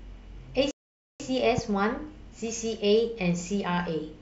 A C S one C C A and C R A